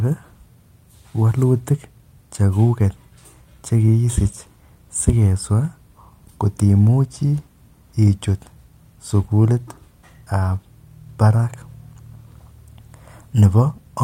wolutik chekuket chekiisich sikeswa kotimuchi ichut sukulitab barak nebo